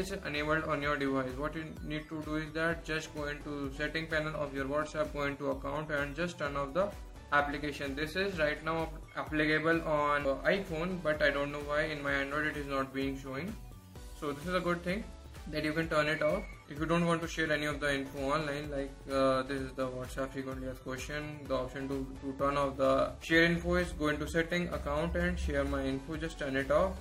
is enabled on your device what you need to do is that just go into setting panel of your whatsapp go into account and just turn off the application this is right now applicable on iphone but i don't know why in my android it is not being showing so this is a good thing that you can turn it off if you don't want to share any of the info online like uh, this is the whatsapp frequently asked question the option to, to turn off the share info is go into setting account and share my info just turn it off